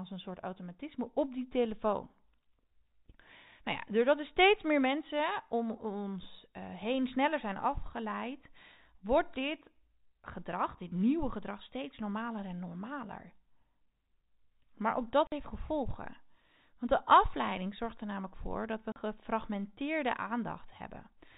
als een soort automatisme op die telefoon. Nou ja, doordat er steeds meer mensen om ons eh, heen sneller zijn afgeleid, wordt dit gedrag, dit nieuwe gedrag, steeds normaler en normaler. Maar ook dat heeft gevolgen. Want de afleiding zorgt er namelijk voor dat we gefragmenteerde aandacht hebben.